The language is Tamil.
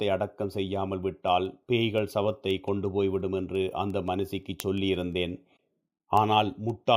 அடக்கம் செய்யாமல் விட்டால் பேய்கள் சவத்தை கொண்டு போய்விடும் என்று அந்த மனுஷிக்கு சொல்லியிருந்தேன் ஆனால் முட்டாள்